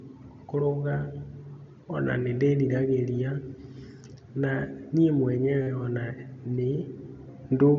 kũrũga ona nĩ ndiriragĩria, na niĩ mwenyewe ona nĩ